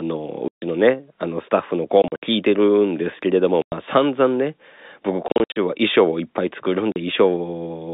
の、ちのね、あの、スタッフの子も聞いてるんですけれども、あ散々ね、僕今週は衣装をいっぱい作るんで衣装